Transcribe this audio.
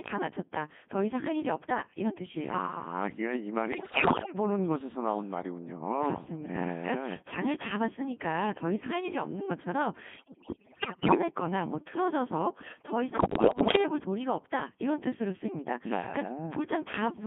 다 마쳤다. 더 이상 할 일이 없다. 이런 뜻이에요. 아, 그러니까 이 말이 장을 보는 것에서 나온 말이군요. 그렇습니다. 예. 그러니까 장을 다 봤으니까 더 이상 할 일이 없는 것처럼 이미 일을 다 끝냈거나 뭐 틀어져서 더 이상 뭘 어찌해 볼 도리가 없다 이런 뜻으로 쓰입니다. 네. 그러니까 볼장 다